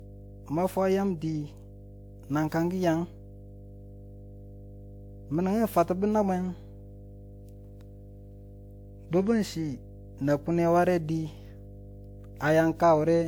ma fwa yam di nan kang diyang mini kinu fwantubu nabwen bubu chi na kune ware di, a yan ka ware